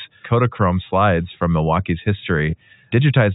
Kodachrome slides from Milwaukee's history, digitized